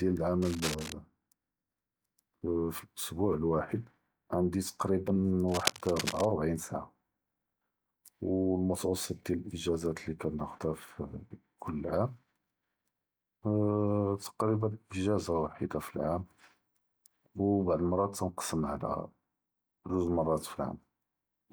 דיאל אלח’דמה, פ אסבוע וואחד ענדי תכריבא וחד אלארבעה ו רבעין שעעה, ו אלמתווסאט דיאל אליג’אזאת ליקאן נחודהא פ כל עאם, אה תכריבא איג’אזה וחדה פ אלעאם, ו בעד אלמראת תנקסם עלא זוג مرات פ אלעאם,